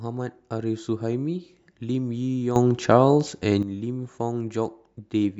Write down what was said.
Mohammad Arif Suhaimi Lim Yi Yong Charles and Lim Fong Jock David